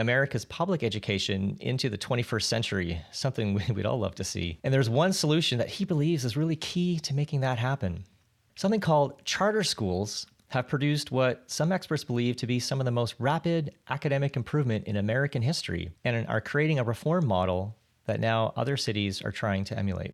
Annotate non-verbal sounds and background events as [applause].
America's public education into the 21st century, something [laughs] we'd all love to see. And there's one solution that he believes is really key to making that happen. Something called charter schools have produced what some experts believe to be some of the most rapid academic improvement in American history and are creating a reform model that now other cities are trying to emulate.